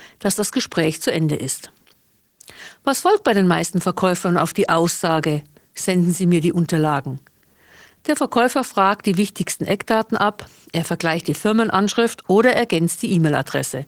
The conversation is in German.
dass das Gespräch zu Ende ist. Was folgt bei den meisten Verkäufern auf die Aussage, senden Sie mir die Unterlagen? Der Verkäufer fragt die wichtigsten Eckdaten ab, er vergleicht die Firmenanschrift oder ergänzt die E-Mail-Adresse,